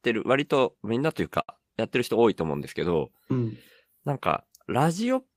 てる、割とみんなというか、やってる人多いと思うんですけど、うん、なんか、ラジオっ